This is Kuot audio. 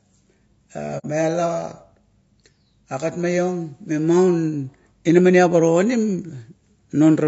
maialang agat maiong, memaun inamaniap onim na noara